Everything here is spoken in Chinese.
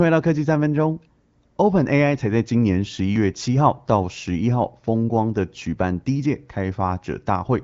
回到科技三分钟。OpenAI 才在今年十一月七号到十一号风光的举办第一届开发者大会，